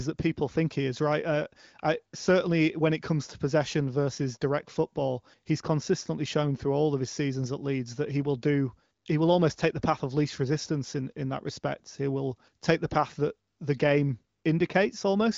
that people think he is. Right, uh, I certainly when it comes to possession versus direct football, he's consistently shown through all of his seasons at Leeds that he will do. He will almost take the path of least resistance in, in that respect. He will take the path that the game indicates almost.